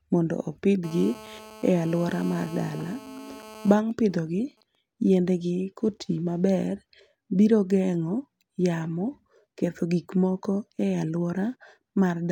mondo opidhgi e aluora mar dala. Bang' pidhogi yiendegi kotii maber biro geng'o yamo ketho gikmoko e aluora mar